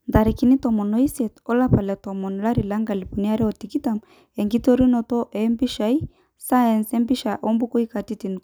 18 olapa le tomon 2020 enkiterunoto o mpishai, science empisha ombukui katitin